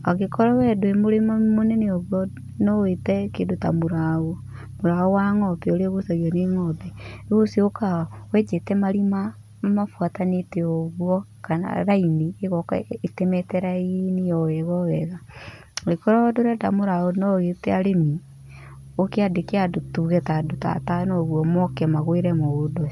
angĩkorwo we ndũrĩ mũrĩmi mũnene ũguo no wĩte kĩndũ ta mũraũ, mũraũ wa ng'ombe ũrĩa ũgucagio nĩ ng'ombe, rĩũ ũcio ũkaga wenjete marima mabuatanĩte ũguo, kana raini, ĩgoka ĩtemete raini o wega o wega. Angĩkorwo ndũrenda mũraũ no wĩte arĩmi, ũkĩandĩke andũ tuge ta andũ atano ũguo, moke magwĩre mũgũnda